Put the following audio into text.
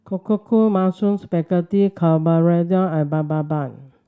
Korokke Mushroom Spaghetti Carbonara and Bibimbap